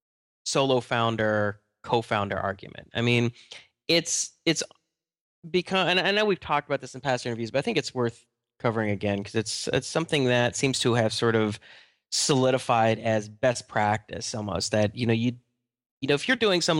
solo founder co-founder argument. I mean, it's it's because and I know we've talked about this in past interviews, but I think it's worth covering again because it's it's something that seems to have sort of solidified as best practice almost that you know you you know if you're doing some